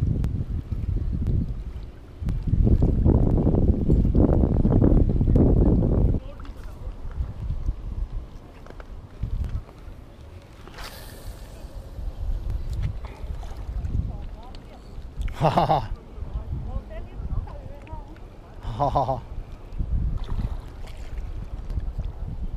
ha ha